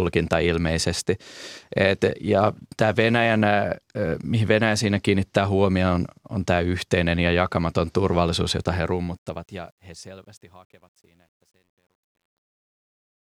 tulkinta ilmeisesti. Et, ja tämä Venäjän, mihin Venäjä siinä kiinnittää huomioon, on, on tämä yhteinen ja jakamaton turvallisuus, jota he rummuttavat. Ja he selvästi hakevat siinä, että sen perusteella ei